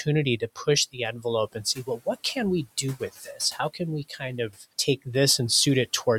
to push the envelope and see, well, what can we do with this? How can we kind of take this and suit it towards